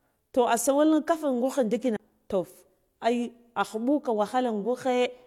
ndikina to ai a khuɓuka wahala ingughe